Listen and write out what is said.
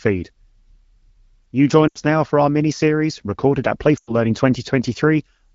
feed. You join us now for our mini series recorded at Playful Learning 2023